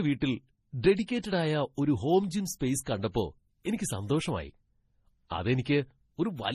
വീട്ടിൽ ഡെഡികേറ്റഡ് ആയ ഒരു ഹോം ജിം സ്പേസ് കണ്ടപ്പോ എനിക്ക് സന്തോഷമായി, അത് എനിക്ക് ഒരു വലിയ